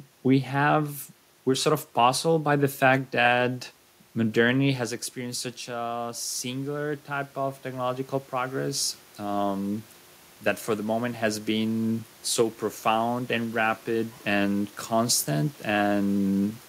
we have we're sort of puzzled by the fact that modernity has experienced such a singular type of technological progress um, that for the moment has been so profound and rapid and constant and